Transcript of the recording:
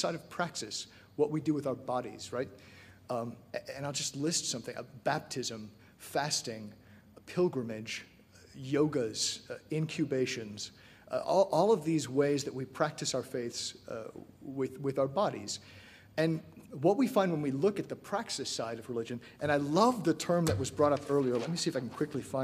side of praxis, what we do with our bodies, right? Um, and I'll just list something uh, baptism, fasting, pilgrimage, yogas, uh, incubations, uh, all, all, of these ways that we practice our faiths uh, with, with our bodies. And what we find when we look at the praxis side of religion, and I love the term that was brought up earlier. Let me see if I can quickly find